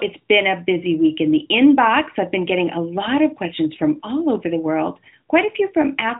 it's been a busy week in the inbox. I've been getting a lot of questions from all over the world, quite a few from